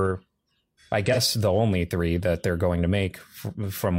or I guess the only three that they're going to make, f- from